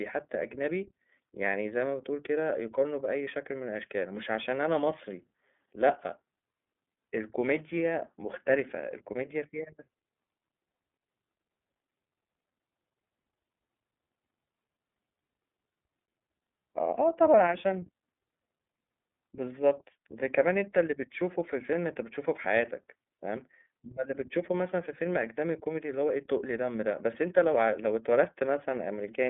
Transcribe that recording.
حتى اجنبي يعني زي ما بتقول كده يقارنه باي شكل من الاشكال مش عشان انا مصري لا الكوميديا مختلفة الكوميديا فيها اه آه طبعا عشان بالظبط ده كمان انت اللي بتشوفه في الفيلم انت بتشوفه في حياتك فاهم اما اللي بتشوفه مثلا في فيلم اجنبي كوميدي اللي هو ايه تقل دم ده بس انت لو ع- لو اتولدت مثلا امريكاني